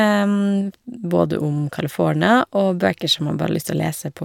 Både om California, og bøker som jeg bare har lyst å lese på